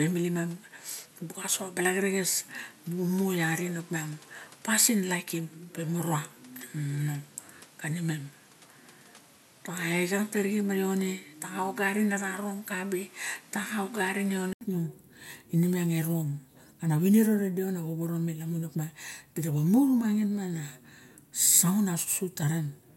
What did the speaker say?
pemili ma mi bu kasoxo balaxeres mi bu mu rumangin opiang pasin laikim pe morowa namarong kanimem ta xa engat arixem ione taxa agarin apa rum kabe ta xa ogarim ione tung ine miange rom ana winiro re seo na woworo me opa dira ba mu rumangin ano sangaun asusut taren